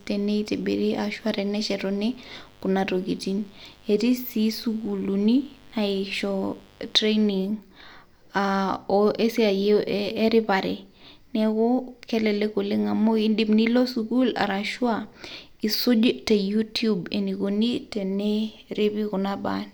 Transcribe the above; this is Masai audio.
eneitibiri neshetuni kuna tokiting' etii sii sukuluni naishoyo training esiai eripare neaku kelelek oleng amu indim nilo sukul arashu aa isuuj te youtube enikuni teneripi kuna baa